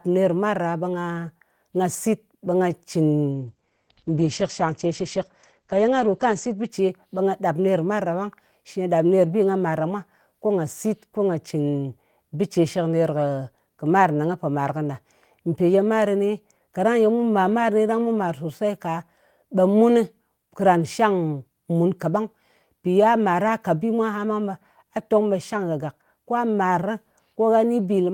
nerì mar a, ɓe nga sit ɓe nga cɨn mbì shɨkshang ce shɨshɨk. Ka ye nga rot ka sit bɨ ce ɓe nag ɗap nerɨ mar ɗa ɓang. Nga ɗap neri bi nga mar ɗa mwa ko nga sit ko nga cɨn bɨ ce shɨk ner kɨ mar ne nga po mar kɨnɨ ɗa. Mpì ye mar kɨnɨ, kaɗang mu màr ɗang mu mar sosei ka, ɓe muni karan shang mun kaɓang. Mpì ya mar kwa kat bi mwa, ɓe a tong ɓe shang ghà gak. Kwa mari, kwa ni mbì